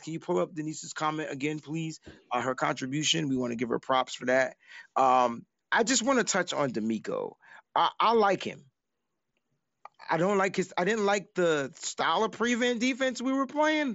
Can you pull up Denise's comment again, please? Uh, her contribution. We want to give her props for that. Um, I just want to touch on DeMeco. I, I like him. I don't like his. I didn't like the style of prevent defense we were playing,